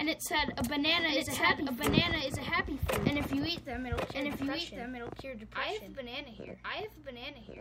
And it said a banana is a happy food, and if you eat them, it'll cure depression. I have a banana here,